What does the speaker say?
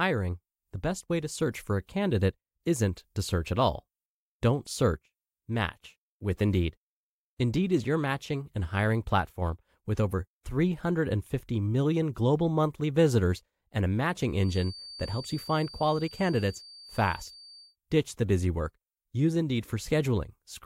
hiring, the best way to search for a candidate isn't to search at all. Don't search, match with Indeed. Indeed is your matching and hiring platform with over 350 million global monthly visitors and a matching engine that helps you find quality candidates fast. Ditch the busy work. Use Indeed for scheduling,